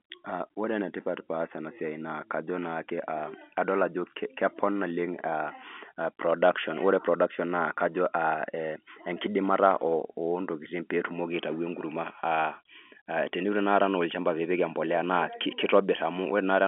Aa , ore ene tipat paas ena siai naa adol naake , adol ajo kepon naleng aa production , ore production naa kajo enkiimata , ontokitin peetumoki aitayu enkurma aa teniun tenakata anaa olchamba apik embolea naa kitobir amu ore tenakata